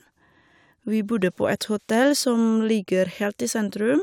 Vi bodde på et hotell som ligger helt i sentrum.